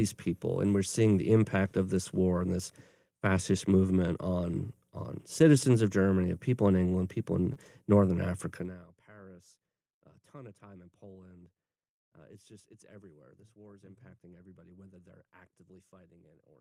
these people? And we're seeing the impact of this war and this fascist movement on on citizens of Germany, of people in England, people in Northern Africa now, Paris, a ton of time in Poland. Uh, it's just it's everywhere. This war is mm-hmm. impacting everybody, whether they're actively fighting it or